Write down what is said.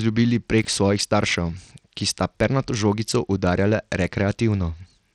vzljubili prek svojih staršev, ki sta pernato žogico udarjala rekreativno.